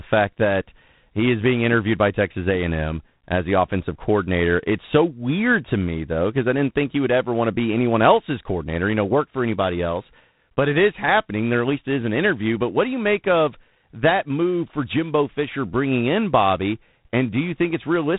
fact that he is being interviewed by Texas A&M as the offensive coordinator. It's so weird to me though because I didn't think he would ever want to be anyone else's coordinator, you know, work for anybody else. But it is happening. There at least is an interview. But what do you make of that move for Jimbo Fisher bringing in Bobby? And do you think it's realistic